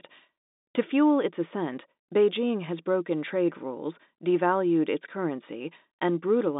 To fuel its ascent, Beijing has broken trade rules, devalued its currency, and brutalized